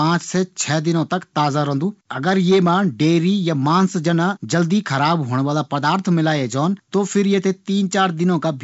सकदु। अगर आप मछली थें तुरंत नीन खाणा त आप वी थें डीप